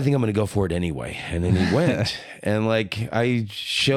think I'm going to go for it anyway. And then he went. and like I showed